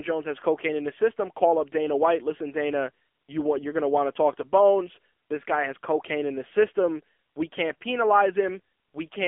Jones has cocaine in his system. Call up Dana White. Listen, Dana, you want you're gonna want to talk to Bones. This guy has cocaine in his system we can't penalize him. We